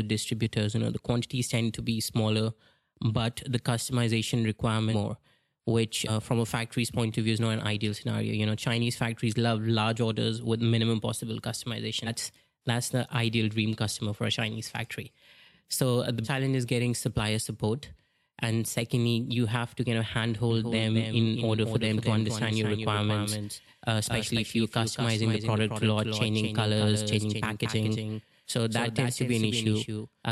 distributors you know the quantities tend to be smaller but the customization requirements more which uh, from a factory's point of view is not an ideal scenario you know chinese factories love large orders with minimum possible customization that's that's the ideal dream customer for a chinese factory so uh, the challenge is getting supplier support and secondly you have to kind of handhold them in order for them to understand your requirements uh, especially if you're customizing the product a lot, changing colors, changing packaging. So that tends to be an issue. Uh,